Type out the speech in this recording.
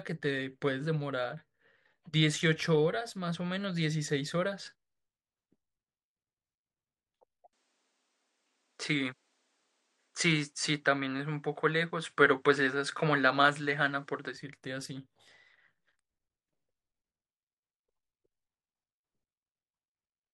que te puedes demorar 18 horas, más o menos, 16 horas. Sí, sí, sí, también es un poco lejos, pero pues esa es como la más lejana, por decirte así.